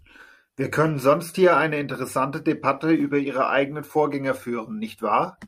Wir können sonst hier eine interessante Debatte über Ihre eigenen Vorgänger führen, nicht wahr?